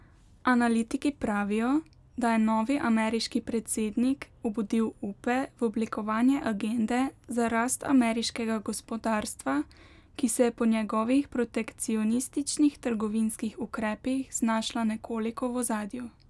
Analitiki pravijo, da je novi ameriški predsednik obudil upe v oblikovanje agende za rast ameriškega gospodarstva, ki se je po njegovih protekcionističnih trgovinskih ukrepih znašla nekoliko v ozadju.